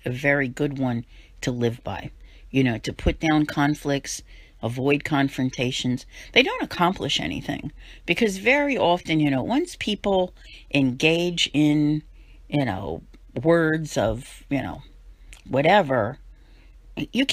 a very good one to live by. You know, to put down conflicts, avoid confrontations. They don't accomplish anything because very often, you know, once people engage in, you know, words of, you know, whatever, you